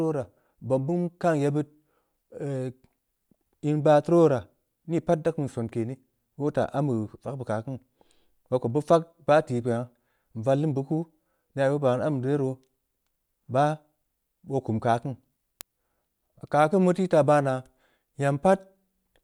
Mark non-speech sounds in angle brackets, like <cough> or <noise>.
ruu woraa, boo beun kaan yebbeud <hesitation> in baa tuu ruu woraa, nii pat da kum sonke neh wotaa ambe keu aah kiin, aah beu beu fag baa tiikengha. nvallin beu kuu, nenaa beu rii ndeu roo, bah, oo kum keu akin, keu aah kin mu teui taa baa naa, nyam pat,